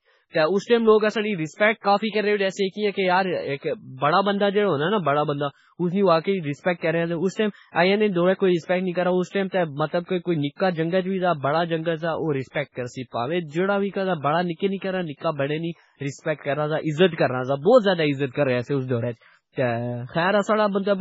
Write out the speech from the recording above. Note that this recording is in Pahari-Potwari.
تہ اس ٹئم لوک اسا نی رسپیکٹ کافی کرنے ہونے سے, کیا کہ یار اک بڑا بندا جیڑا ہونا نا بڑا بندا اسنی واقع رسپیکٹ ٍکرنے سے .اج نے دور وچ تہ کوئی رسپیکٹ نی کرنا اس ٹئم تہ کوئی نکا جنگت وی سا بڑا جنگت وی سا او رسپیکٹ کرسی نکا وی سا رسپیکٹ کرنا سا ازت کرنا سا .بوت ذئدا ازت کرنے سے تہ اسا نا